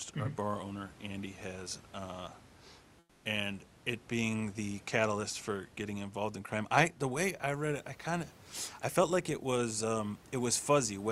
mm-hmm. our bar owner Andy has, uh, and it being the catalyst for getting involved in crime. I the way I read it, I kind of I felt like it was um, it was fuzzy